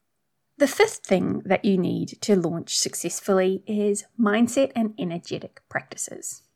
The fifth thing that you need to launch successfully is mindset and energetic practices.